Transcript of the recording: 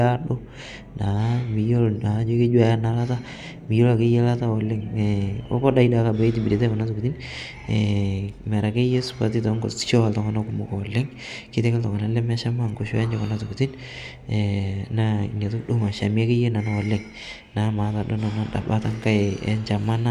mera akeyie sidai too inkoshiak oltunganak kumok neeku ina